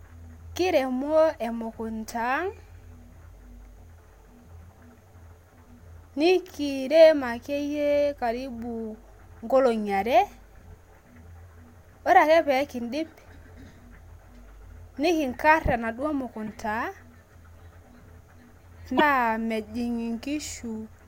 kiremo emukunda ang' nikirem akeyie karibu inkolong'i are, ore ake pee kidip nikinkar enaduo mukunda ang' metaa mejing inkishu